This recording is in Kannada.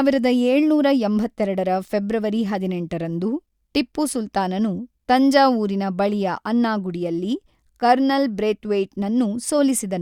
ಸಾವಿರದ ಏಳುನೂರ ಎಂಬತ್ತೆರಡರ ಫೆಬ್ರವರಿ ಹದಿನೆಂಟರಂದು ಟಿಪ್ಪು ಸುಲ್ತಾನನು ತಂಜಾವೂರಿನ ಬಳಿಯ ಅನ್ನಾಗುಡಿಯಲ್ಲಿ ಕರ್ನಲ್ ಬ್ರೇತ್‌ವೇಯ್ಟ್‌ನನ್ನು ಸೋಲಿಸಿದನು.